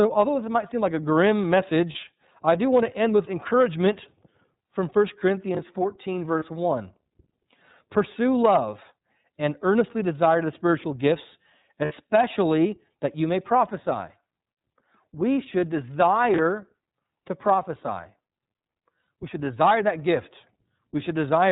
So, although this might seem like a grim message, I do want to end with encouragement from 1 Corinthians 14, verse 1. Pursue love and earnestly desire the spiritual gifts, especially that you may prophesy. We should desire to prophesy. We should desire that gift. We should desire